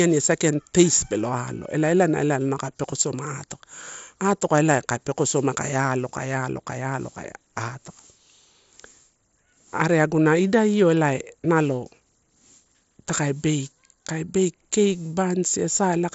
e sakaini tast pelo alo ela ena elae nalo kai pekosomaia kai alo, kai alo, kai alo, kai alo kai atoka, are aguna idai io ela nalo taka bake, taka bake, cake, buns ia sa ela